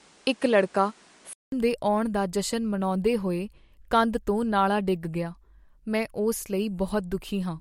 ਇੱਕ ਲੜਕਾ ਫ਼ਿਲਮ ਦੇ ਆਉਣ ਦਾ ਜਸ਼ਨ ਮਨਾਉਂਦੇ ਹੋਏ ਕੰਧ ਤੋਂ ਨਾਲਾਂ ਡਿੱਗ ਗਿਆ। ਮੈਂ ਉਸ ਲਈ ਬਹੁਤ ਦੁਖੀ ਹਾਂ।